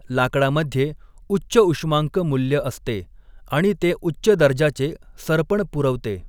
लाकडामध्ये उच्च उष्मांक मूल्य असते आणि ते उच्च दर्जाचे सरपण पुरवते.